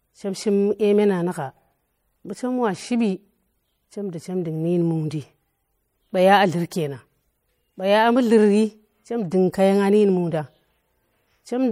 chem ship dye mee na nu gha, mbu chem wa shibi, chem dung nu yen mung ndi baya a dlur kenan baya ambu dluri chem dung kayanga nu yen mungnda chem